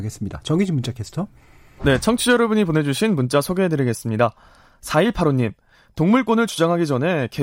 가겠습니다. 정의진 문자 캐스터. 네, 청취자 여러분이 보내주신 문자 소개해드리겠습니다. 4185님. 동물권을 주장하기 전에 개